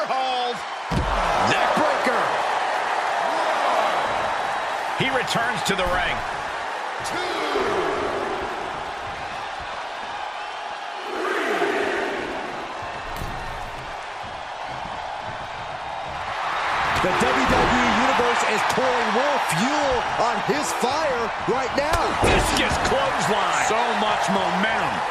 hold. Neckbreaker. He returns to the ring. Two. pouring more fuel on his fire right now. This gets clothesline. So much momentum.